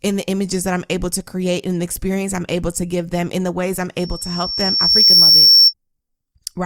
in the images that I'm able to create, in the experience I'm able to give them, in the ways I'm able to help them. I freaking love it.